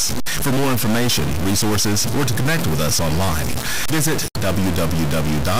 For more information, resources, or to connect with us online, visit